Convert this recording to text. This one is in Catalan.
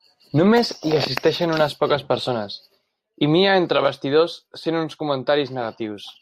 Només hi assisteixen unes poques persones, i Mia entre bastidors sent uns comentaris negatius.